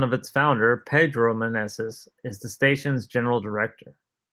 of its founder, Pedro Meneses, is the station's general director.